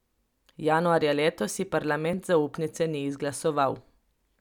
Januarja letos ji parlament zaupnice ni izglasoval.